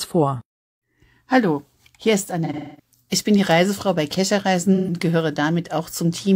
vor. Hallo, hier ist Annette. Ich bin die Reisefrau bei Kescherreisen und gehöre damit auch zum Team